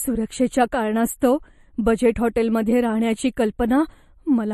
सुरक्षेच्या कारणास्तव बजेट हॉटेलमध्ये राहण्याची कल्पना मला